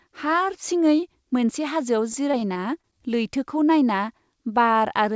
हारसिङै मोनसे हाजोआव जिरायना लैथोखौ नायना बार आरो